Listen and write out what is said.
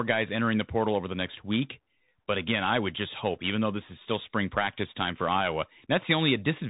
guys entering the portal over the next week. But again, I would just hope, even though this is still spring practice time for Iowa, that's the only disadvantage